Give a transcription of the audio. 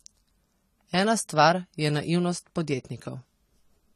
Ena stvar je naivnost podjetnikov.